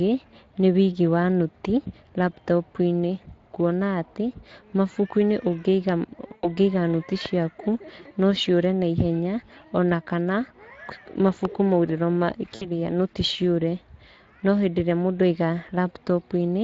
nĩ wĩigi wa nũti laptop, kuona atĩ, mabuku-inĩ ũngĩ ũngĩiga nũti ciaku, no ciũre na ihenya, ona kana, mabuku maurĩrwo nũti ciũre. No hĩndĩ ĩrĩa ciagwo laptop-inĩ,